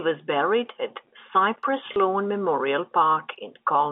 was buried at Cypress Lawn Memorial Park in Colma,